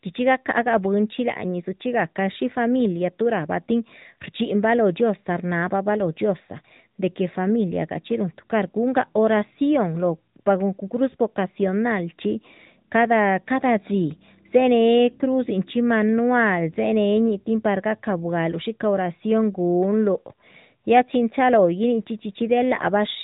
Chxí chxí gacahgah bwínchxi lac ñih, dzichxí gahca shí familia tuh rahbah tin rdxínbah lóho dhxiozaa shnáhabah bah lóho dhxiózaa, de que familia gachxi. rúhun tucar guhungah oración lóhobah cruz vocacionalchxi cada cada dxí dzéhe neh cruz crudzichxí manual dzéhe neñih tin par gahca bual shícah oración guhunluh. ya chin chalóhoyih nichxí del lac bah